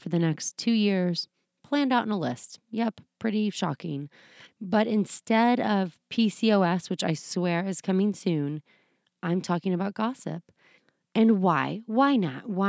for the next two years planned out in a list. Yep, pretty shocking. But instead of PCOS, which I swear is coming soon, I'm talking about gossip. And why? Why not? Why